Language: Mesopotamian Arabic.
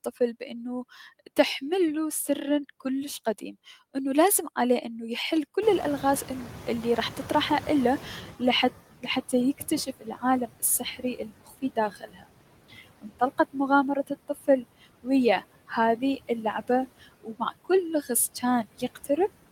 الطفل بأنو تحملو سر كلش قديم و انو لازم يحل كل الألغاز ان الي راح تطرحه اله لحت لحتى يكتشف العالم السحري المخفي داخلها ، انطلفقت مغامرة الطفل ويا هذى اللعبة و مع كل لغز جان يقترب